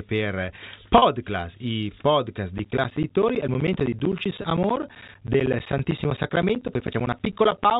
per Podclass, i podcast di Class Editori, è il momento di Dulcis Amor del Santissimo Sacramento, poi facciamo una piccola pausa